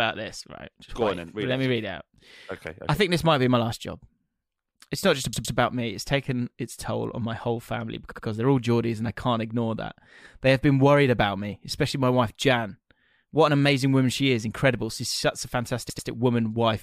about this, right? Just go wait, on then. let me read out. Okay, okay. I think this might be my last job. It's not just about me. It's taken its toll on my whole family because they're all Geordies and I can't ignore that. They have been worried about me, especially my wife Jan. What an amazing woman she is. Incredible. She's such a fantastic woman, wife,